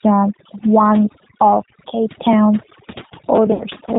represents one of Cape Town's oldest